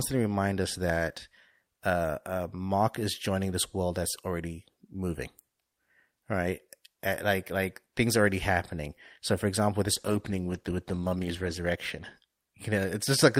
remind us that uh, uh, Mark is joining this world that's already moving, right? At, uh, like like things are already happening. So, for example, this opening with the, with the mummy's resurrection, you know, it's just like a